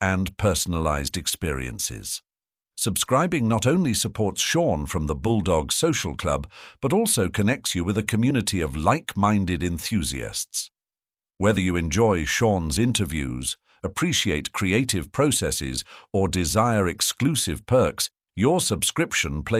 and personalized experiences. Subscribing not only supports Sean from the Bulldog Social Club, but also connects you with a community of like minded enthusiasts. Whether you enjoy Sean's interviews, appreciate creative processes, or desire exclusive perks, your subscription